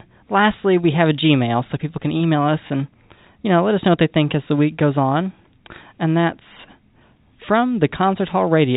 lastly, we have a Gmail so people can email us and, you know, let us know what they think as the week goes on. And that's from the concert hall radio